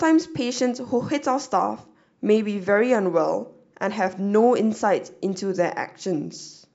patients who hits our staff may be very unwell and have no insight into their actions